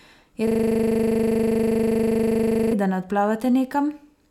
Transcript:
Je da ne odplavate nekam?